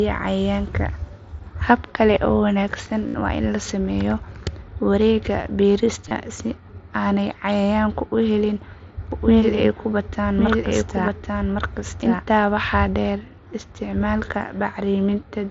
eryaa cayayaanka hab kale oo wanaagsan waa in la sameeyo Wareega beerista si aaney cayaaan ku helin Meel ay ku bataan mar kasta intaa waxaa dheer isticmaalka bacriminta